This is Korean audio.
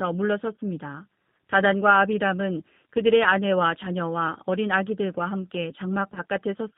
물러섰습니다. 다단과 아비람은 그들의 아내와 자녀와 어린 아기들과 함께 장막 바깥에